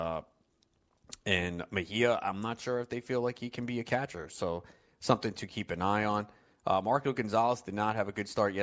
Uh, and Mejia, I'm not sure if they feel like he can be a catcher. So something to keep an eye on. Uh, Marco Gonzalez did not have a good start